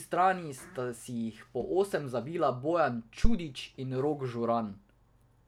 strani sta jih po osem zabila Bojan Čudič in Rok Žuran.